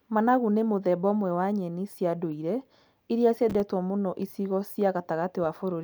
Managu nĩ mũthemba omwe wa nyeni cia ndũire irĩa ciendetwo mũno icigo cia gatagati wa bururi